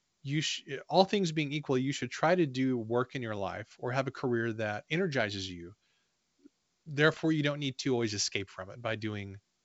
you sh- eh, all things being equal, you should try to do work in your life or have a career that energizes you. Therefore, you don't need to always escape from it by doing